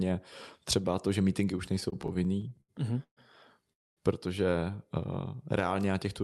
mě třeba to, že meetingy už nejsou povinný. Mm-hmm protože uh, reálně na těch